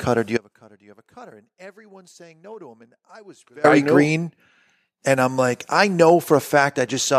cutter? Do you very I green, and I'm like, I know for a fact I just saw